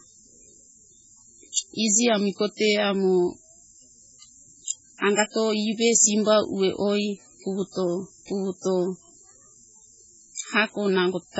rai ji ami ko te amo angato ie ve jimba ue oi puto puvuto hako nango